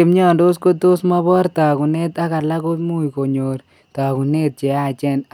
mnyandos kotos mobor taakunet ak alak ko much konyor taakunet che yachen